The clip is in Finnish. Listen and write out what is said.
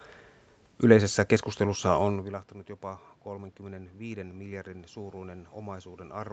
Yleisessä keskustelussa on vilahtanut jopa 35 miljardin suuruinen omaisuuden arvo,